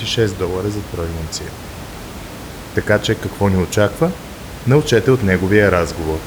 долара за трой унция. Така че какво ни очаква? Научете от неговия разговор.